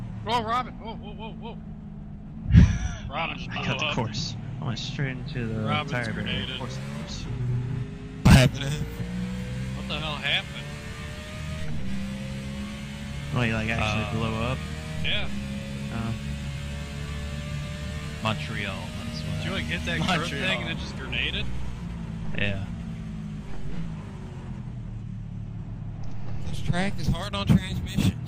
Whoa, Robin! Whoa, whoa, whoa, whoa! Robin, I cut the course. I went straight into the Robin's tire barrier. Of course, of course. What happened? What the hell happened? Oh, you like actually uh, blow up? Yeah. Uh, Montreal. That's what Did you like hit that Montreal. thing and then just grenade it? Yeah. is hard on transmissions.